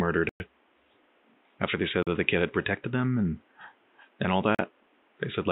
murdered. After they said that the kid had protected them and and all that, they said